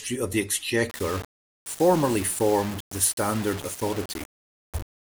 of the Exchequer" formerly formed the standard authority.